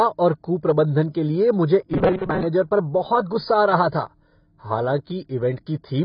और कुप्रबंधन के लिए मुझे इवेंट मैनेजर पर बहुत गुस्सा आ रहा था, हालांकि इवेंट का थीम